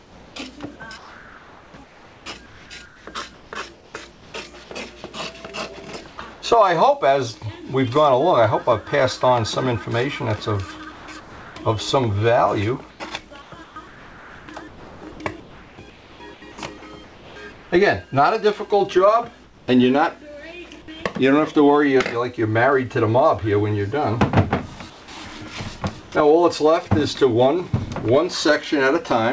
So I hope as we've gone along, I hope I've passed on some information that's of of some value. Again, not a difficult job, and you're not, you don't have to worry you're, like you're married to the mob here when you're done. Now all that's left is to one, one section at a time,